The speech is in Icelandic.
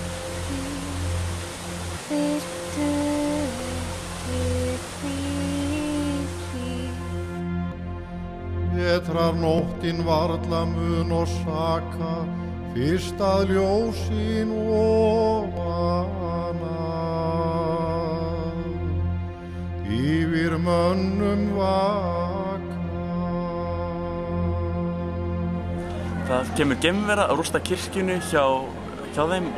Vetrar nóttin varla mun og saka Fyrst að ljósin ofana Yfir mönnum vaka Það kemur gemvera að rústa kirkjunu hjá, hjá þeim